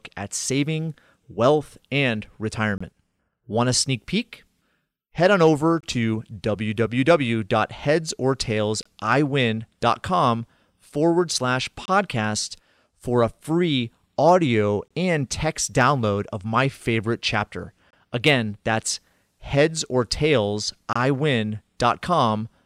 at saving wealth, and retirement. Want a sneak peek? Head on over to www.headsortailsiwin.com forward slash podcast for a free audio and text download of my favorite chapter. Again, that's headsortailsiwin.com